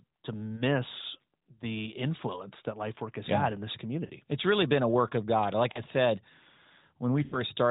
to miss the influence that LifeWork has yeah. had in this community. It's really been a work of God. Like said, when we first started